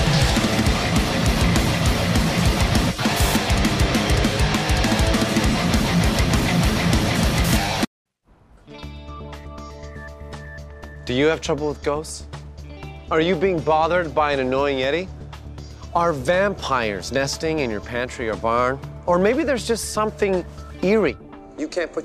Do you have trouble with ghosts? Are you being bothered by an annoying Yeti? Are vampires nesting in your pantry or barn? Or maybe there's just something eerie you can't put